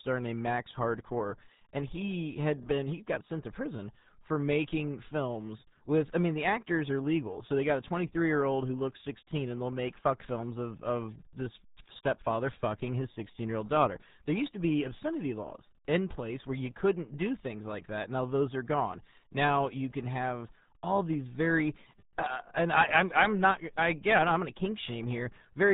star named Max Hardcore and he had been he got sent to prison for making films with I mean the actors are legal so they got a 23 year old who looks 16 and they'll make fuck films of of this stepfather fucking his 16 year old daughter there used to be obscenity laws in place where you couldn't do things like that now those are gone now you can have all these very uh, and I, I'm I'm not I yeah I'm gonna kink shame here. Very